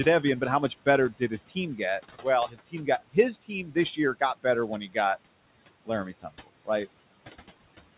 Jadeveon, but how much better did his team get? Well, his team got his team this year got better when he got Laremy Tunsil, right?